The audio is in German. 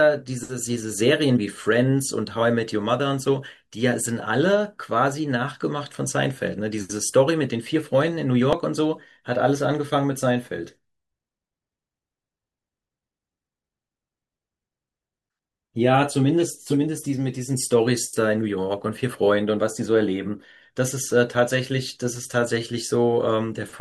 ja diese, diese Serien wie Friends und How I Met Your Mother und so, die ja sind alle quasi nachgemacht von Seinfeld. Ne? Diese Story mit den vier Freunden in New York und so hat alles angefangen mit Seinfeld. Ja, zumindest, zumindest diesen, mit diesen Stories da in New York und vier Freunde und was die so erleben. Das ist äh, tatsächlich, das ist tatsächlich so ähm, der